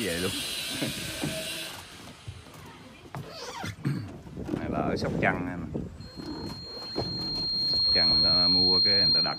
về luôn này là ở sóc trăng nè sóc trăng người ta mua cái người ta đặt